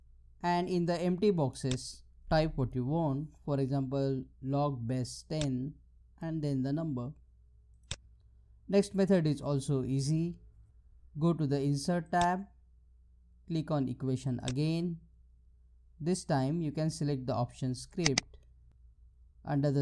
and in the empty boxes type what you want for example log base 10 and then the number next method is also easy go to the insert tab click on equation again this time you can select the option script under the